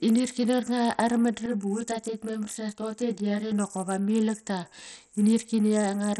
inirki na qarkanga ara mandram ba quir tatet memar sanas. Tote di are nokop ama ilak ta, inirki na yanga ara